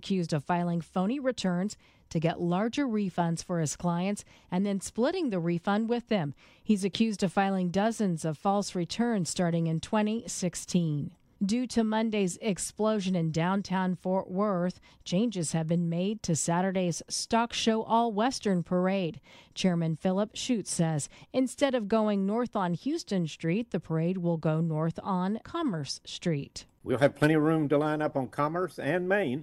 accused of filing phony returns to get larger refunds for his clients and then splitting the refund with them. He's accused of filing dozens of false returns starting in 2016. Due to Monday's explosion in downtown Fort Worth, changes have been made to Saturday's Stock Show All Western Parade. Chairman Philip Schutz says instead of going north on Houston Street, the parade will go north on Commerce Street. We'll have plenty of room to line up on Commerce and Main.